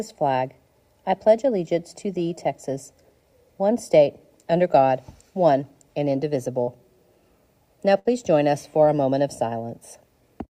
flag. I pledge allegiance to thee, Texas, one state, under God, one and indivisible, now please join us for a moment of silence.